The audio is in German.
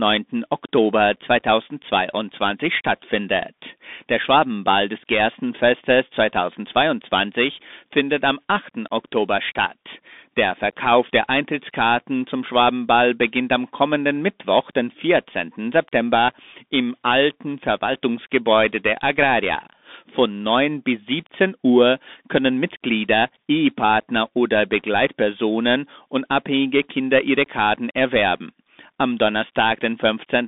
9. Oktober 2022 stattfindet. Der Schwabenball des Gerstenfestes 2022 findet am 8. Oktober statt. Der Verkauf der Eintrittskarten zum Schwabenball beginnt am kommenden Mittwoch, den 14. September, im alten Verwaltungsgebäude der Agraria. Von 9 bis 17 Uhr können Mitglieder, Ehepartner oder Begleitpersonen und abhängige Kinder ihre Karten erwerben. Am Donnerstag, den 15.